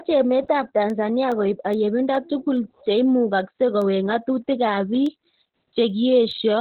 emet ab Tanzania koib ayebindo tugul cheimugaskei kowek ngatutik ab biik chekiesion